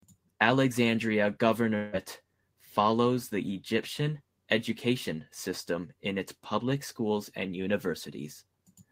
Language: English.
Alexandria Governorate follows the Egyptian Educational System in its public schools and universities.